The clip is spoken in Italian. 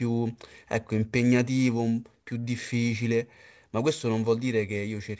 più, ecco, impegnativo, un- più difficile, ma questo non vuol dire che io